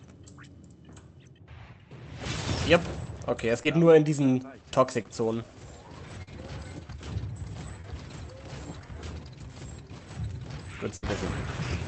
Yep. Okay, es geht nur in diesen Toxic-Zonen. Gut zu wissen.